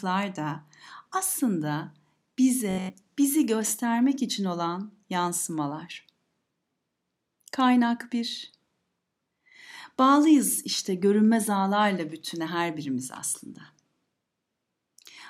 da aslında bize bizi göstermek için olan yansımalar. Kaynak 1 Bağlıyız işte görünmez ağlarla bütüne her birimiz aslında.